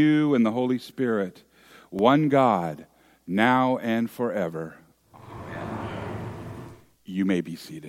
you and the Holy Spirit, one God, now and forever. You may be seated.